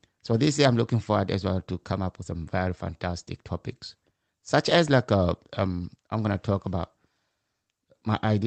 So this year, I'm looking forward as well to come up with some very fantastic topics, such as like uh, um, I'm gonna talk about my idea